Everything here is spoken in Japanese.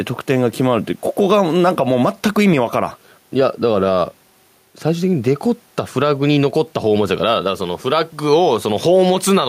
て得点が決まるってここがなんかもう全く意味わからんいやだから最終的にデコったフラッグに残った宝物だからだからそのフラッグをその宝物な